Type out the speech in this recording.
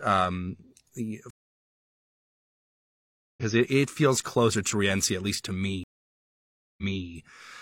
um, the because it, it feels closer to Rienzi, at least to me,